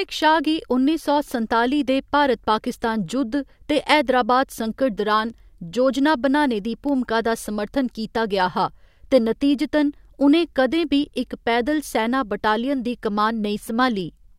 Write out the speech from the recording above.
शा गी उन्नी सौ संताली दे भारत पाकिस्तान जुद्ध ते हैदराबाद संकट दुरान योजना बनाने दी भूमिका दा समर्थन कीता गेआ हा, ते नतीजतन, उ'नें कदें बी इक पैदल सैना बटालियन दी कमान नेईं संभाली।